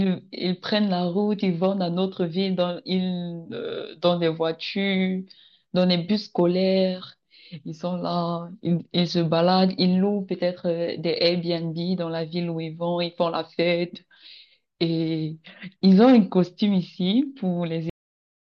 ils, ils prennent la route, ils vont dans notre ville, dans, ils, euh, dans des voitures, dans des bus scolaires, ils sont là, ils, ils se baladent, ils louent peut-être euh, des Airbnb dans la ville où ils vont, ils font la fête et ils ont un costume ici pour les